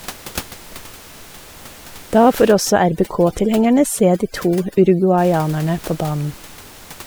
Da får også RBK-tilhengerne se de to uruguayanerne på banen.